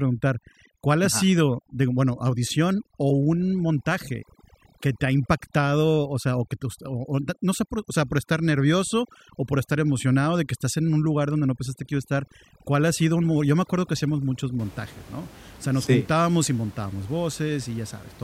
preguntar. ¿Cuál ha sido, de, bueno, audición o un montaje? que te ha impactado, o sea, o que tú, o, no sé, o sea, por estar nervioso o por estar emocionado de que estás en un lugar donde no pensaste que iba a estar, ¿cuál ha sido un Yo me acuerdo que hacíamos muchos montajes, ¿no? O sea, nos contábamos y montábamos voces y ya sabes, todo